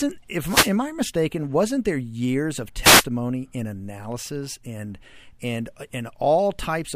if my, am I mistaken? Wasn't there years of testimony and analysis and and and all types